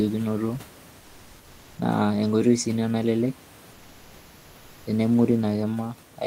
tesiokinoto naa enkoitoi sii ina nalelek, tenemuri ina kima